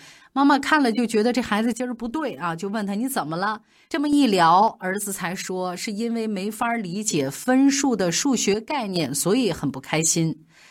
妈妈看了就觉得这孩子今儿不对啊，就问他你怎么了？这么一聊，儿子才说是因为没法理解分数的数学概念，所以很不开心。